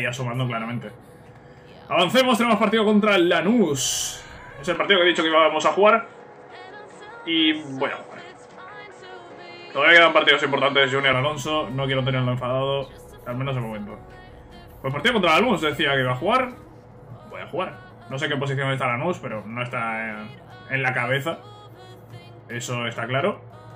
asomando claramente. Avancemos, tenemos partido contra Lanús. Es el partido que he dicho que íbamos a jugar. Y bueno, Todavía quedan partidos importantes Junior Alonso. No quiero tenerlo enfadado, al menos de momento. Pues partido contra Lanús decía que iba a jugar. Voy a jugar. No sé qué posición está Lanús, pero no está en, en la cabeza. Eso está claro.